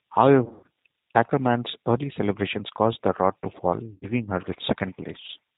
However, Ackermann's early celebrations caused the rod to fall, leaving her with second place.